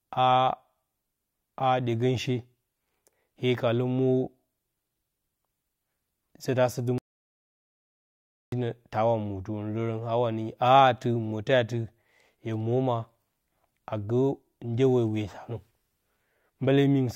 a haa ɗyegə nshe hye kalə mwo zətə a sɨtɨ nə tana motɨrən lərən awa nɨnyi, a ati mote ati mote ati hye mwo ma a gə ndyewe weesa nə mbale mingɨnsə